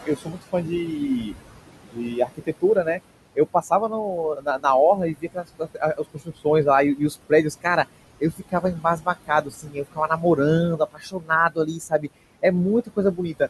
eu sou muito fã de. De arquitetura, né? Eu passava no, na, na orla e via aquelas co- a- as construções lá e, e os prédios, cara, eu ficava embasbacado, assim, eu ficava namorando, apaixonado ali, sabe? É muita coisa bonita.